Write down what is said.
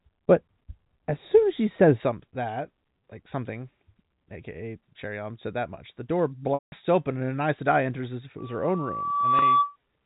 But as soon as she says some that, like something, aka Sheriam said that much, the door blasts open and an Aes Sedai enters as if it was her own room, and they